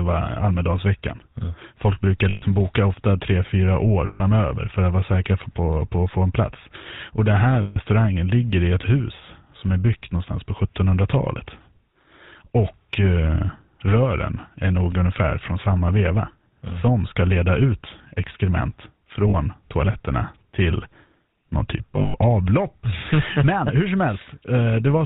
själva Almedalsveckan. Mm. Folk brukar liksom boka ofta tre, fyra år framöver för att vara säkra på, på, att få en plats. Och den här restaurangen ligger i ett hus som är byggt någonstans på 1700-talet. Och eh, rören är nog ungefär från samma veva mm. som ska leda ut exkrement från toaletterna till någon typ avlopp. Men hur som helst, eh, det var